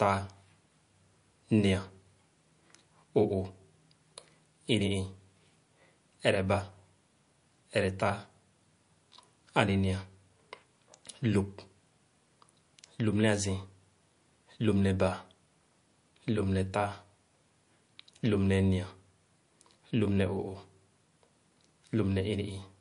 taa, nyi-a, o'ooh, ini-ii, erabà, eretaa, aninya, lõp, lõp ne azii, lõp ne baa, lõp ne taa, lõp ne nyi-a, lõp ne o'ooh, lõp ne ini-ii,